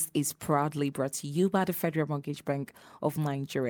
is proudly brought to you by the Federal Mortgage Bank of Nigeria.